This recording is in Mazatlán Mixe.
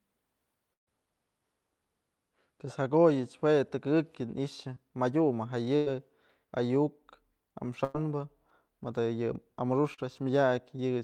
Pues jakoyach jue tëkëkyë ni'ixë madyu mëjk ja yë ayu'uk, amaxa'anbë, amurux a'ax myëdyak yëyëch